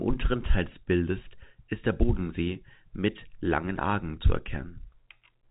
unteren Teil des Bildes ist der Bodensee mit Langenargen zu erkennen.